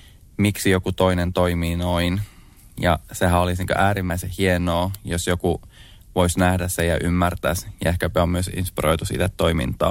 miksi joku toinen toimii noin. Ja sehän olisi niin äärimmäisen hienoa, jos joku voisi nähdä sen ja ymmärtäisi ja ehkäpä on myös inspiroitu siitä toimintaan.